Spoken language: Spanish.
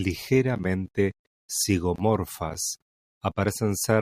ligeramente zigomorfas, aparecen